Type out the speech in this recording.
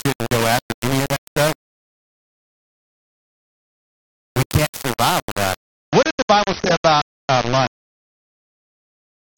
shouldn't go after any of that stuff? We can't survive without it. What did the Bible say about uh, money?